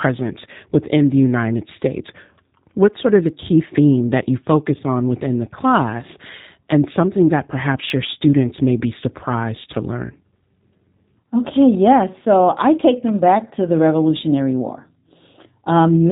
presence within the United States. What's sort of the key theme that you focus on within the class and something that perhaps your students may be surprised to learn? Okay, yes. Yeah. So I take them back to the Revolutionary War. Um, you